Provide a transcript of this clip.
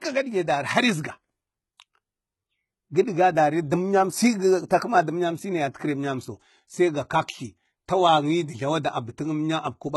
gaɗge dari has izga gaɗga dari dəmnyansi gə təkama na katkari dəmnyamso. See ga kaktli tawaŋi də jlawa abitin emyan kagri